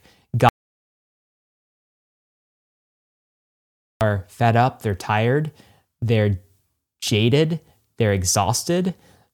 got are fed up, they're tired, they're jaded, they're exhausted